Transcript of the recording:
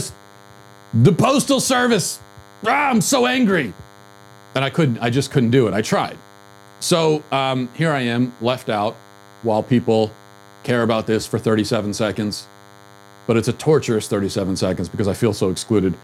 this, the postal service. Ah, I'm so angry. And I couldn't, I just couldn't do it. I tried. So um, here I am, left out while people care about this for 37 seconds. But it's a torturous 37 seconds because I feel so excluded.